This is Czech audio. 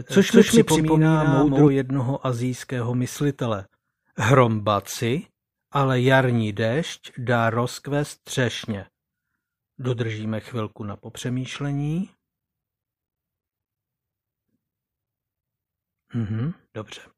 Což mi připomíná moudro jednoho azijského myslitele. Hrombaci, ale jarní dešť dá rozkvést třešně. Dodržíme chvilku na popřemýšlení. Mhm, dobře.